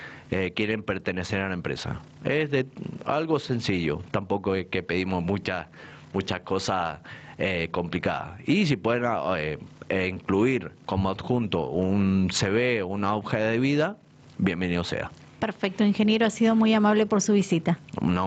eh, quieren pertenecer a la empresa. Es de algo sencillo, tampoco es que pedimos muchas muchas cosas complicadas. Y si pueden ah, incluir como adjunto un CV, una hoja de vida, bienvenido sea. Perfecto, ingeniero, ha sido muy amable por su visita. No,